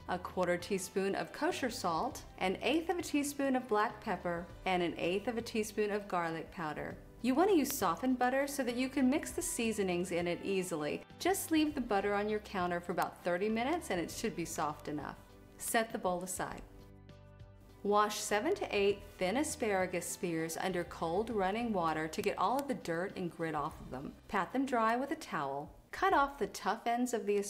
a quarter teaspoon of kosher salt, an eighth of a teaspoon of black pepper, and an eighth of a teaspoon of garlic powder. You want to use softened butter so that you can mix the seasonings in it easily. Just leave the butter on your counter for about 30 minutes and it should be soft enough. Set the bowl aside. Wash seven to eight thin asparagus spears under cold running water to get all of the dirt and grit off of them. Pat them dry with a towel. Cut off the tough ends of the